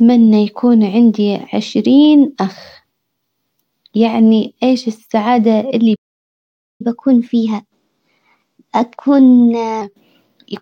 اتمنى يكون عندي عشرين اخ. يعني ايش السعادة اللي بكون فيها? اكون